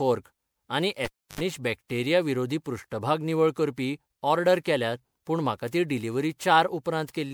fork आनी astonish bacteria विरोधी पृष्ठभाग निवळ करपी ऑर्डर केल्यात पूण म्हाका ती डिलिव्हरी चार उपरांत केल्ली